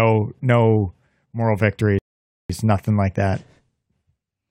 No, no moral victories, nothing like that.